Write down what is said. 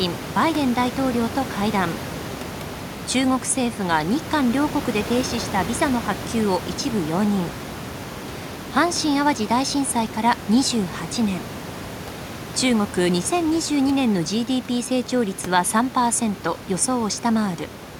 臣、バイデン大統領と会談。中国政府が日韓両国で停止したビザの発給を一部容認。阪神淡路大震災から28年。中国2022年の GDP 成長率は3%予想を下回る。